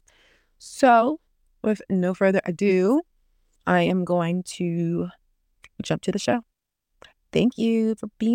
So, with no further ado, I am going to jump to the show. Thank you for being